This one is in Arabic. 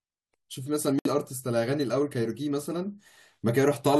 شوف مثلا مين الارتست اللي هيغني الاول كايروكي مثلا ما كان يروح طالع